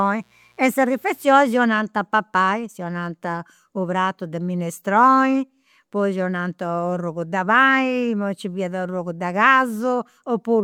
e in sa refezioni si 'onant a papai, si 'onant u' pratu de minestroni, poi si onant u' arrogu de pani, poi nci fiat u' arrogu de casu, opuru